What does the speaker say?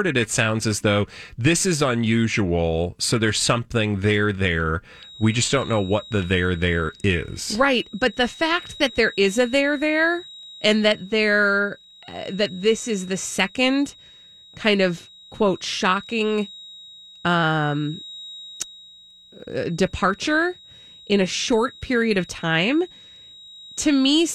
it sounds as though this is unusual. So there's something there there. We just don't know what the there there is. Right, but the fact that there is a there there and that there uh, that this is the second kind of quote shocking um, uh, departure in a short period of time to me